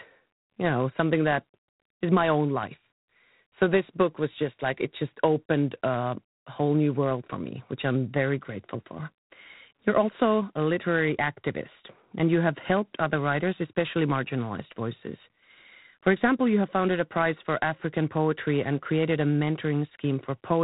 you know, something that is my own life. So this book was just like it just opened a whole new world for me, which I'm very grateful for. You're also a literary activist, and you have helped other writers, especially marginalized voices. For example, you have founded a prize for African poetry and created a mentoring scheme for poets